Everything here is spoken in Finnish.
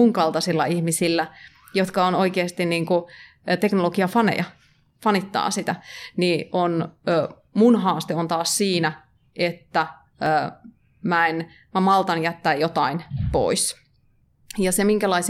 mun kaltaisilla ihmisillä, jotka on oikeasti niin kuin teknologiafaneja, fanittaa sitä, niin on, mun haaste on taas siinä, että mä, en, mä maltan jättää jotain pois. Ja se, minkälaisia